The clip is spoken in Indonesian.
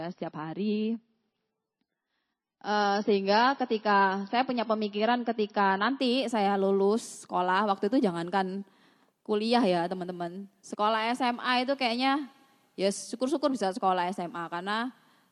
ya setiap hari. Uh, sehingga ketika saya punya pemikiran ketika nanti saya lulus sekolah waktu itu jangankan kuliah ya teman-teman. Sekolah SMA itu kayaknya ya syukur-syukur bisa sekolah SMA karena